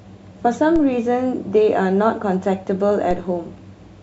for some reason they are not contactable at home